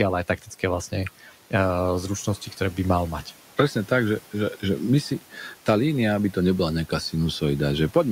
ale aj taktické vlastne e, zručnosti, ktoré by mal mať. Presne tak, že, že, že my si, tá línia by to nebola nejaká sinusoida, že poďme